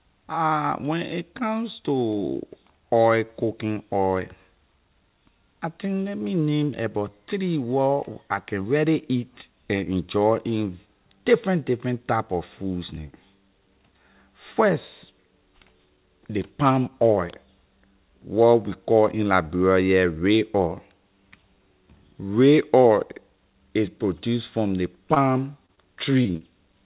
when a comes to oil cooking oil I think leh me name abor three wor I can really eat and enjoy in different different type of foods neh first ley palm oil wor we call in liberia here ray oil, ray oil is produce from ley palm tree